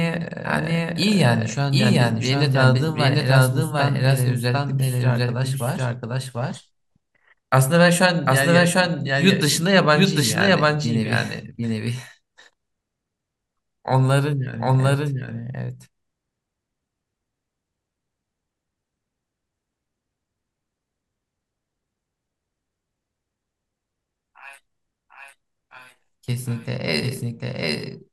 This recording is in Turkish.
Yani e, iyi yani şu an yani biz- benim de tanıdığım var. Erasmus'tan hele özellikle bir sürü arkadaş var. Aslında ben şu an yani ya- yurt dışında yabancıyım yani bir nevi. Onların yani evet. Kesinlikle. E,